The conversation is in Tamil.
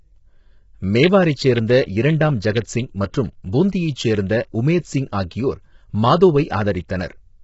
மேவாரைச் சேர்ந்த இரண்டாம் ஜகத் சிங் மற்றும் பூந்தியை சேர்ந்த உமேத் சிங் ஆகியோர் மாதோவை ஆதரித்தனர்.